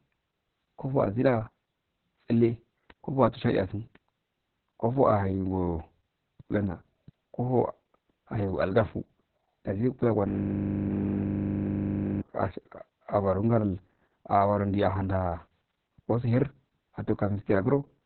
kofo azida tsillle kofa algefun dati kulaguma ndehetation jawarand ahamuda wasi her atokepigaro